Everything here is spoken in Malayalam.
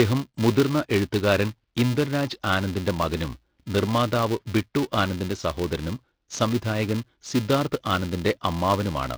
അദ്ദേഹം മുതിർന്ന എഴുത്തുകാരൻ ഇന്ദർ രാജ് ആനന്ദിന്റെ മകനും, നിർമ്മാതാവ് ബിട്ടു ആനന്ദിന്റെ സഹോദരനും, സംവിധായകൻ സിദ്ധാർത്ഥ് ആനന്ദിന്റെ അമ്മാവനുമാണ്.